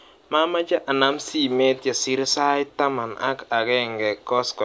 Mamache anam simet yesir sait taman ak aegenge koskoliny.